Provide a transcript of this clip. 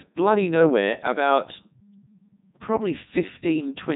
bloody nowhere, about probably 15, 20